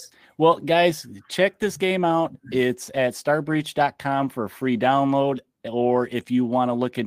Well, guys, check this game out. It's at starbreach.com for a free download. Or if you want to look